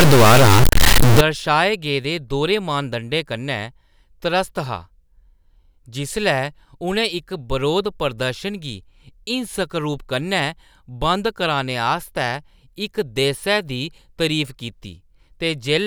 द्वारा दर्शाए गेदे दोह्‌रे मानदंडें कन्नै त्रस्त हा जिसलै उʼनें इक बरोध प्रदर्शन गी हिंसक रूप कन्नै बंद कराने आस्तै इक देसै दी तरीफ कीती ते जेल्लै